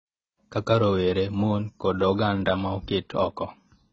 Kaka rowere, mon, kod oganda ma oket oko,